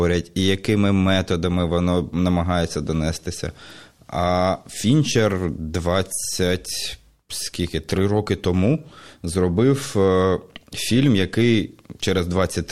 і якими методами воно намагається донестися. А Фінчер 20 скільки три роки тому зробив е, фільм, який через 23